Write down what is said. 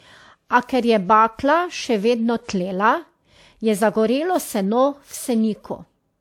A ker je bakla še vedno tlela, je zagorelo seno v seniku.